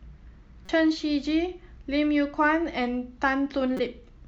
Chen Shiji Lim Yew Kuan and Tan Thoon Lip